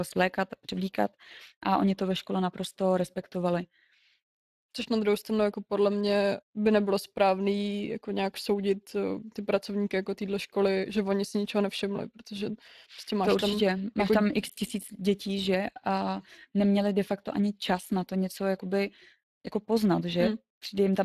slékat, převlíkat a oni to ve škole naprosto respektovali. Což na druhou stranu jako podle mě by nebylo správný jako nějak soudit eh, ty pracovníky jako téhle školy, že oni si ničeho nevšimli, protože prostě máš to určitě. tam... Máš jako... tam x tisíc dětí, že? A neměli de facto ani čas na to něco jakoby jako poznat, že? Hmm. Přijde jim tam